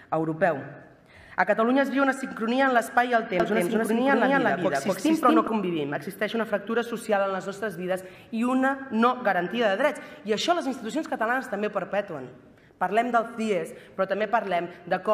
europeu. A Catalunya es viu una sincronia en l'espai i el temps, una sincronia en la vida. Coexistim però no convivim. Existeix una fractura social en les nostres vides i una no garantia de drets. I això les institucions catalanes també perpetuen. Parlem dels dies, però també parlem de com